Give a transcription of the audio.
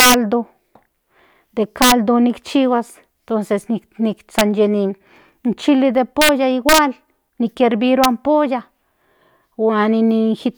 caldo san yi nin chili de pulla igual nikierbirua in polla huan in